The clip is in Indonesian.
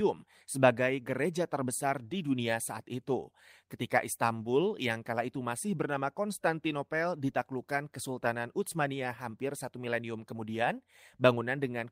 sebagai gereja terbesar di dunia saat itu. Ketika Istanbul yang kala itu masih bernama Konstantinopel ditaklukkan Kesultanan Utsmania hampir satu milenium kemudian, bangunan dengan